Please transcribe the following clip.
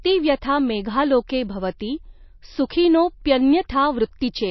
ती व्यथा मेघालोके भवति सुखिनोऽप्यन्यथावृत्तिचेत।